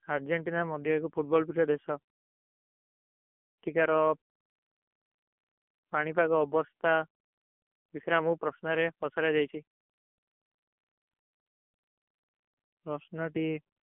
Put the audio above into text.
ଆର୍ଜେଂଟିନା ମଦ୍ଵାଗ ପୁଟ୍ବାଲ ପୁଛା ଦେଶା। ଠୀକ ହୈ ରୋ ପାଣିପାଗ ଅବସ୍ଥା ଵିଶର ଅମୂ ପ୍ରସ୍ଥନାରେ ପଚଲା ଜାଯୀଚୀ। ପ୍ରସ୍ଥନା ତୀ